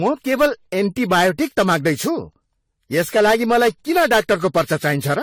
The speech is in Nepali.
म केवल एन्टिबायोटिक त माग्दैछु! यसका लागि मलाई किन डाक्टरको पर्चा चाहिन्छ र?